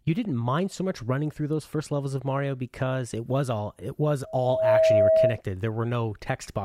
you didn't mind so much running through those first levels of Mario because it was all it was all action you were connected there were no text